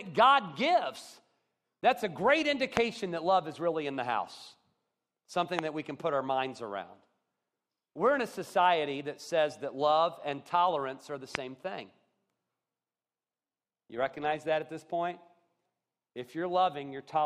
that God gives. That's a great indication that love is really in the house. Something that we can put our minds around. We're in a society that says that love and tolerance are the same thing. You recognize that at this point? If you're loving, you're